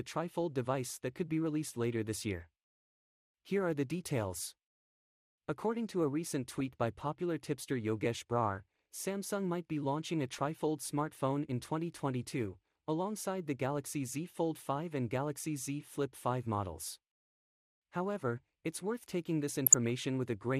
trifold device that could be released later this year. Here are the details. According to a recent tweet by popular tipster Yogesh Brar, Samsung might be launching a trifold smartphone in 2022, alongside the Galaxy Z Fold 5 and Galaxy Z Flip 5 models. However, it's worth taking this information with a grain